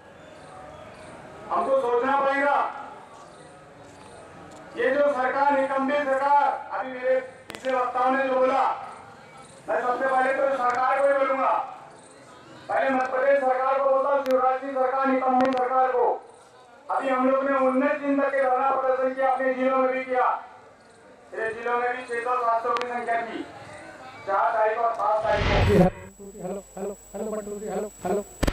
हमको सोचना पड़ेगा ये जो सरकार निकम्बी सरकार अभी मेरे पिछले वक्ताओं ने जो बोला मैं सबसे पहले तो सरकार को ही बोलूंगा पहले मध्य प्रदेश सरकार को बोलता हूँ शिवराज जी सरकार निकम्बी सरकार को अभी हम लोग ने उन्नीस दिन तक के धरना प्रदर्शन किया अपने जिलों में भी किया मेरे जिलों में भी छह सौ सात सौ की संख्या थी चार तारीख और सात तारीख hello hello hello one two three hello